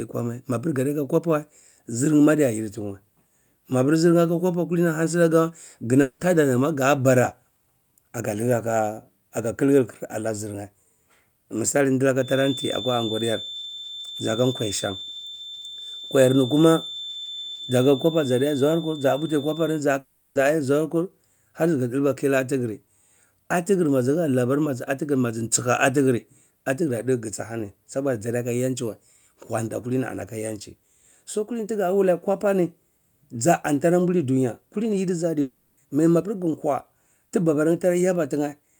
komai mapir gadi aka kwapa wa zirma adita yiditin-weh mapir ziryeh aka kwapa kulini asina kam gnam tadanima gabara aga khili hkir ana ziryeh, misali ndinam taranti akwa anguwar yar zaka kwai shan kwayemi kuma zaka kwapa zadaya zuwarkur za puti kwapa zadaya khtir ha zi dilba khi ana atigir, atigir mazi nah labar agini maji tha digir, atigir ah-tdisi guk ahani saboda zadi aka garchi wa kwanda kulini zanaka yandai so kidini tigawuleh kwapa ni zah an taa buli dunya kulini yidizi adiwa mapir ngi kwa, ti babaryeh tara yaba tiyeh